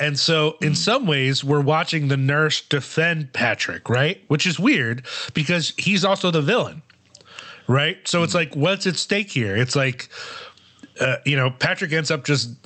and so, in mm. some ways, we're watching the nurse defend Patrick, right? Which is weird because he's also the villain, right? So, mm-hmm. it's mm. like, what's at stake here? It's like, uh, you know, Patrick ends up just